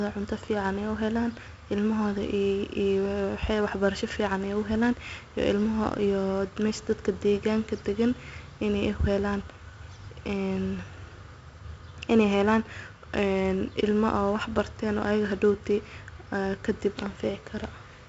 cunata fican Aya u helan ilmahotha waxbarashada fican Aya u helan, iyo mesha dadka deganka dagan ini u helan ilma waxbartoh oo hadawto ayaga kadib anaficikaroh.